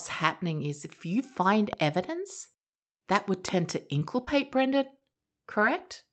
happening is if you find evidence, that would tend to inculpate Brendan, correct?